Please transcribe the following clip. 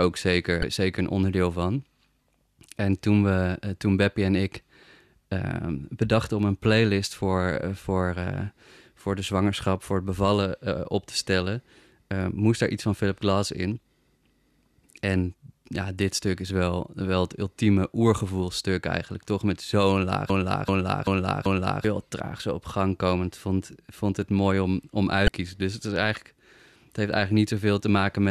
ook zeker, zeker een onderdeel van. En toen, we, eh, toen Beppie en ik uh, bedachten om een playlist voor, eh, voor, eh, voor de zwangerschap, voor het bevallen op te stellen, moest daar iets van Philip Glass in. En ja, dit stuk is wel, wel het ultieme oergevoelstuk eigenlijk, toch? Met zo'n lage heel traag zo op gang komend. Vond, vond het mooi om, om uit kiezen. Dus het, is eigenlijk, het heeft eigenlijk niet zoveel te maken